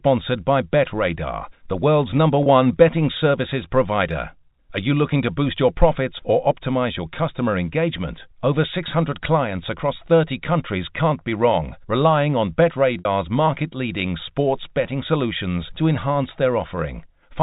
sponsored by BetRadar, the world's number one betting services provider. Are you looking to boost your profits or optimize your customer engagement? Over 600 clients across 30 countries can't be wrong, relying on BetRadar's market leading sports betting solutions to enhance their offering.